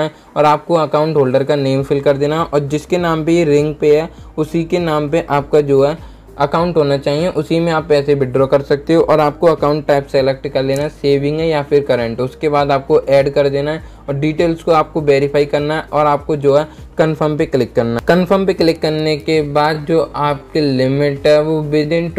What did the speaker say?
है और आपको अकाउंट होल्डर का नेम फिल कर देना है और जिसके नाम पर ये रिंग पे है उसी के नाम पर आपका जो है अकाउंट होना चाहिए उसी में आप पैसे विड्रॉ कर सकते हो और आपको अकाउंट टाइप सेलेक्ट कर लेना सेविंग है या फिर करंट उसके बाद आपको ऐड कर देना है और डिटेल्स को आपको वेरीफाई करना है और आपको जो है कन्फर्म पे क्लिक करना है कन्फर्म पे क्लिक करने के बाद जो आपकी लिमिट है वो विद इन